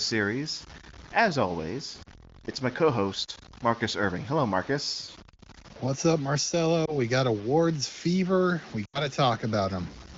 series, as always, it's my co host, Marcus Irving. Hello, Marcus. What's up, Marcelo? We got awards fever. We talk about them